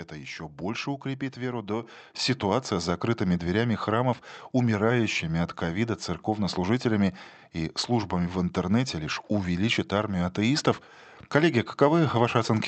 это еще больше укрепит веру, до ситуация с закрытыми дверями храмов, умирающими от ковида церковнослужителями и службами в интернете лишь увеличит армию атеистов. Коллеги, каковы ваши оценки